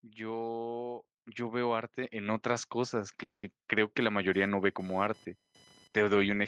yo, yo veo arte en otras cosas que creo que la mayoría no ve como arte. Te doy un ejemplo.